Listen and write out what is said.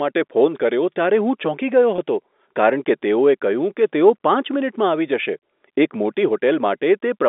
માટે ફોન કર્યો ત્યારે હું ચોંકી ગયો હતો કારણ કે તેઓએ કહ્યું કે તેઓ પાંચ મિનિટમાં આવી જશે. એક મોટી હોટલ માટે તે